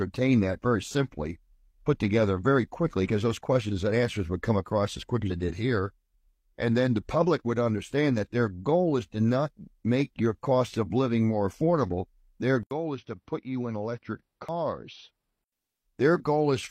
ascertain that very simply, put together very quickly, because those questions and answers would come across as quick as they did here. And then the public would understand that their goal is to not make your cost of living more affordable. Their goal is to put you in electric cars. Their goal is for